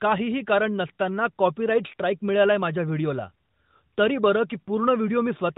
काहीही कारण नसताना कॉपीराइट स्ट्राइक मिळालाय माझ्या व्हिडिओला. तरी बरं की पूर्ण व्हिडिओ मी स्वतः